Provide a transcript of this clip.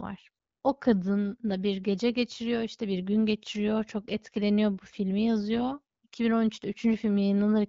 var o kadınla bir gece geçiriyor işte bir gün geçiriyor çok etkileniyor bu filmi yazıyor. 2013'te 3. film yayınlanırken